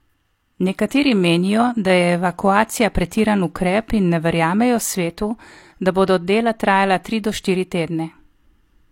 Nekateri menijo, da je evakuacija pretiran ukrep in ne verjamejo svetu, da bodo dela trajala tri do štiri tedne.